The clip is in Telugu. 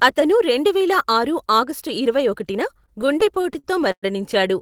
అతను రెండువేల ఆరు ఆగస్టు ఇరవై ఒకటిన గుండెపోటుతో మరణించాడు.